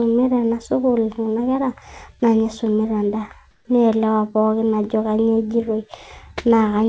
tena sukuul nena kera, na ninye eisumita en~da. Neielewa pookin ajo kanyioo ejitoi, na